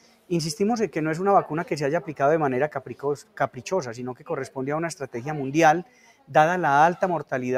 Insistimos en que no es una vacuna que se haya aplicado de manera caprichosa, sino que corresponde a una estrategia mundial, dada la alta mortalidad